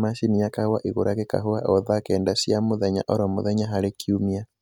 mashini ya kahūwa īrugage kahūwa o thaa kenda cia mūthenya oro mūthenya harī kiumia